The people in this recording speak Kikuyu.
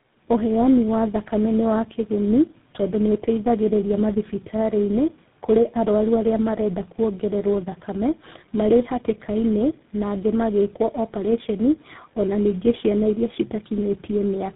Ũhenyani wa thakame nĩ wa kĩguni tondũ nĩ ũteithagĩrĩria mathibitarĩinĩ, kũrĩ arwaru arĩa marenda kuongererwo thakame, marĩ hatĩkainĩ na angĩ magĩkwo obarĩconi, ona ningĩ ciana iria citakinyĩtie mĩaka.